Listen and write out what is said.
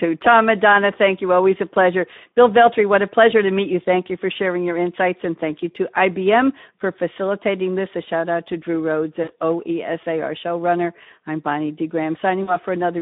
too. Tom Madonna, thank you. Always a pleasure. Bill Veltri, what a pleasure to meet you. Thank you for sharing your insights and thank you to IBM for facilitating this. A shout out to Drew Rhodes at OESA, our showrunner. I'm Bonnie D. Graham, signing off for another